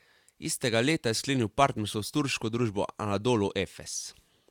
Istega leta je sklenil partnerstvo s turško družbo Anadolu Efes.